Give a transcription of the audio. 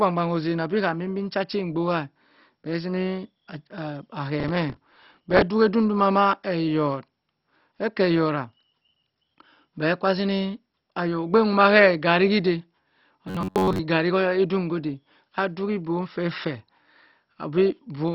ogban gban osi immibi cha chen bowa beh zini ah hey meh beh duwadung duma ha eyor eker yora beh kwa zini ayo ogbe duma hey egarri hi day onong koh moh ohy igarri ha edung ko day aduhi bom feh feh abi